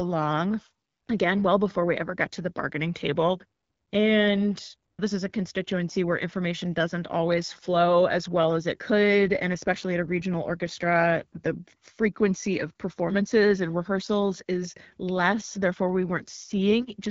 along again, well before we ever got to the bargaining table. And this is a constituency where information doesn't always flow as well as it could. And especially at a regional orchestra, the frequency of performances and rehearsals is less. Therefore, we weren't seeing, just